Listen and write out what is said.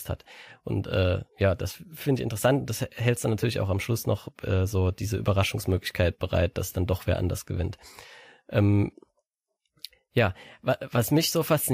hat. Und äh, ja, das finde ich interessant. Das hält dann natürlich auch am Schluss noch äh, so diese Überraschungsmöglichkeit bereit, dass dann doch wer anders gewinnt. Ähm, ja, was mich so fasziniert